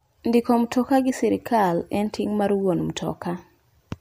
Ndiko mtoka gi sirkal en ting' mar wuon mtoka.